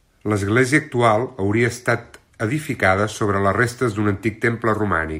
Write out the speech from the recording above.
L'església actual hauria estat edificada sobre les restes d'un antic temple romànic.